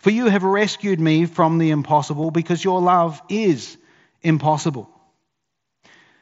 for you have rescued me from the impossible because your love is impossible.